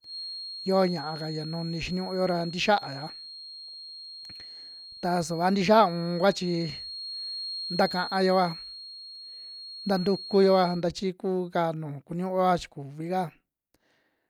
yo'o ña'aka ya nuni xiniuo ra ntixiaya, ta suvia ntixiaa uun kua chi ntakaa yoa, nta ntukuyoa nta chi kuu ka nu kuniuoa chi kuvika